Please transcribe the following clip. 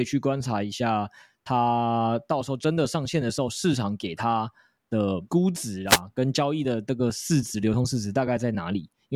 去观察一下，它到时候真的上线的时候，市场给它的估值啊，跟交易的这个市值、流通市值大概在哪里？因